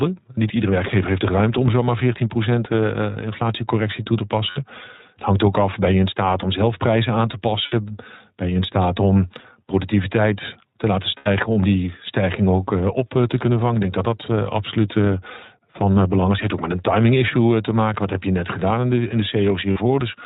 Niet iedere werkgever heeft de ruimte om zomaar 14% eh, inflatiecorrectie toe te passen. Het hangt ook af, ben je in staat om zelf prijzen aan te passen? Ben je in staat om productiviteit te laten stijgen om die stijging ook eh, op eh, te kunnen vangen? Ik denk dat dat eh, absoluut van belang is. Het heeft ook met een timing issue te maken. Wat heb je net gedaan in de, in de CEOs hiervoor? Dus